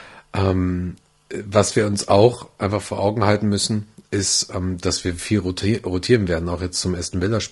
ähm, was wir uns auch einfach vor Augen halten müssen, ist, ähm, dass wir viel rotieren werden, auch jetzt zum ersten Villa-Spiel.